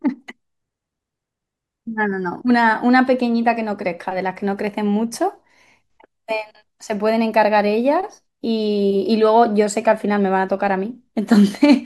No, no, no. Una, una pequeñita que no crezca, de las que no crecen mucho. eh, se pueden encargar ellas y, y luego yo sé que al final me van a tocar a mí. Entonces,